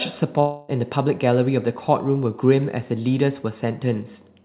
supporters in the public gallery of the courtroom were grim as the leaders were sentenced